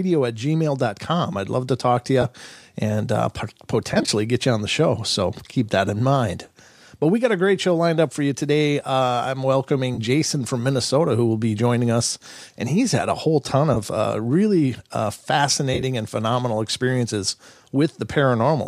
at gmail.com. I'd love to talk to you and uh, p- potentially get you on the show. So keep that in mind. But we got a great show lined up for you today. Uh, I'm welcoming Jason from Minnesota, who will be joining us. And he's had a whole ton of uh, really uh, fascinating and phenomenal experiences with the paranormal